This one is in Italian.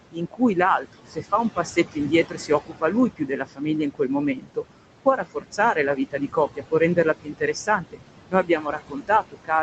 in cui l'altro, se fa un passetto indietro e si occupa lui più della famiglia in quel momento, può rafforzare la vita di coppia, può renderla più interessante. Noi abbiamo raccontato casi